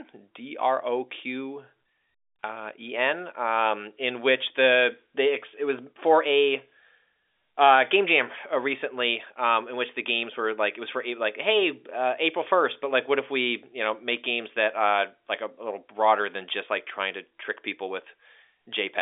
D R O Q uh, en um, in which the they ex- it was for a uh, game jam uh, recently um, in which the games were like it was for like hey uh, april 1st but like what if we you know make games that uh like a, a little broader than just like trying to trick people with